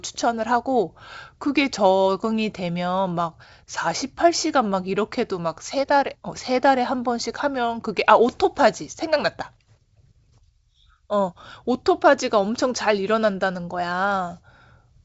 추천을 하고, 그게 적응이 되면 막 48시간 막 이렇게도 막 세 달에, 어, 세 달에 한 번씩 하면 그게, 아, 오토파지. 생각났다. 어, 오토파지가 엄청 잘 일어난다는 거야.